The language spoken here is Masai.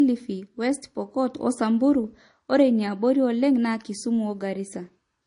kilifi, west pokot o samburu ore iniabori oleng naa kisumu o garissa